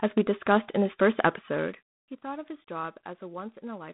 As we discussed in his first episode, he thought of his job as a once in a